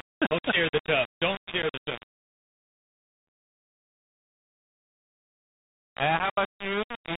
Don't share the tub. Don't share the tub. No problem there. Uh, how about you,